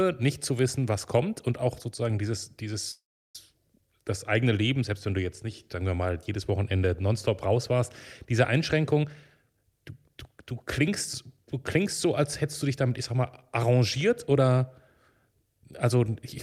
nicht zu wissen, was kommt und auch sozusagen dieses, dieses, das eigene Leben, selbst wenn du jetzt nicht, sagen wir mal, jedes Wochenende nonstop raus warst, diese Einschränkung, du, du, du klingst, du klingst so, als hättest du dich damit, ich sag mal, arrangiert oder also ich